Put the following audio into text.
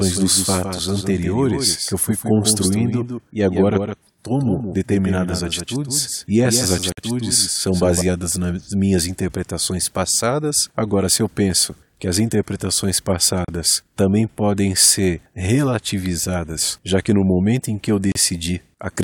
dos fatos anteriores que eu fui construindo e agora tomo determinadas atitudes e essas atitudes são baseadas nas minhas interpretações passadas. Agora, se eu penso que as interpretações passadas também podem ser relativizadas, já que no momento em que eu decidi